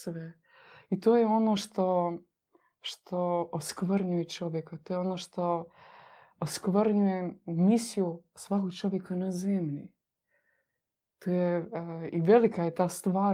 sve. I to je ono što, što oskvrnjuje čovjeka, to je ono što oskvrnjuje misiju svakog čovjeka na zemlji. To je i velika je ta stvar